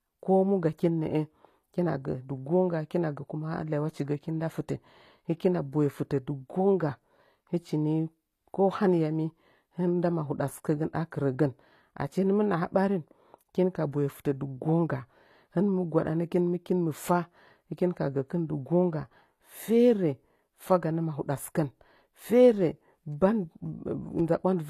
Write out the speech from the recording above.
komu gakin nəə kina gə də gonga kina gə kuma a by wachi gəkin nda fitə hɨkina boye fitə dɨ gonga hɨchi ni ko haniyar mi hɨn nda mahuda sɨkən akirogən achi hɨn mɨ naha bariu kin ka boye fɨtə ndɨ gonga hɨn mt gwaɗankin hɨkin mɨfa hikin ka gəkɨn dɨ gonga fere faganɗ mahuɗa sɨkəu fere ban nza bwandivəgi